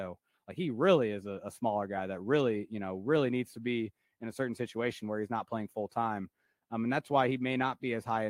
like he really is a, a smaller guy that really you know really needs to be in a certain situation where he's not playing full time um, and that's why he may not be as high a